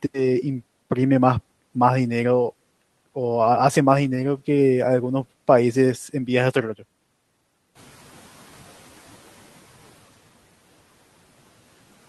eh, imprime más, más dinero o ha- hace más dinero que algunos países en vías de desarrollo.